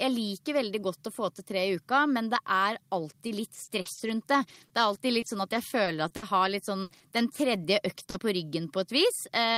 jeg, liker veldig godt å få til tre i uka, men det er alltid litt stress rundt det. Det er alltid litt sånn at jeg føler at jeg har litt sånn den tredje økta på ryggen på et vis. Eh,